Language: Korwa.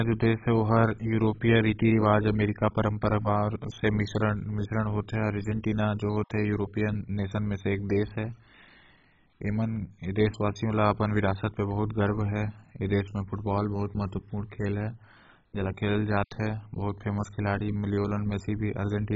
जो देश हे वो यूरोपीयअन रीति रिवाज आऊ अमेरिकन परंपरा से मिश्रित हैव। अर्जेंटीना जो है ओ यूरोपियन नेशन म एक देश हे आऊ ए देश म जो टांगो जो खेल